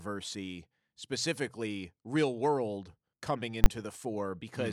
controversy, specifically real world coming into the fore because